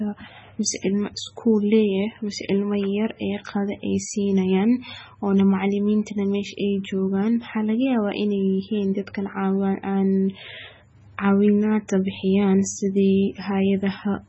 Iskuul leeyahay is cilmey yar ee qaad ay siinayaan, oo na macallimiin tannan meesh ay joogaan? Xaa, laga yaabaa inay yihiin dadkan caawin. Caawinaanta bixiyaan sidii haayadaha